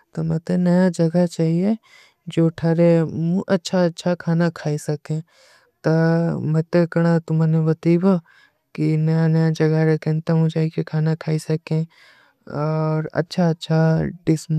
ତୁମ୍ହାନେ ନଯା ଜଗା ଚାହିଏ ଜୋ ଥାରେ ମୁତ ଅଚ୍ଛା ଅଚ୍ଛା ଖାନା ଖାଈ ସକେଂ। ତା ମତେ କଣା ତୁମ୍ହାନେ ବତୀବା କି ନଯା ନଯା ଜଗାରେ ଖେଂଟା ମୁଝାଈ କି ଖାନା ଖାଈ ସକେଂ ଔର ଅଚ୍ଛା ଅଚ୍ଛା ଡିସ